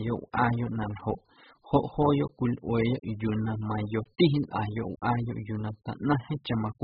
wꞌaayoꞌ na ljoꞌ joꞌ jooyoꞌ cwilꞌueeyoꞌ yuu na mayoti nlꞌayoꞌ yuu na taꞌnaⁿ jeeⁿcheⁿ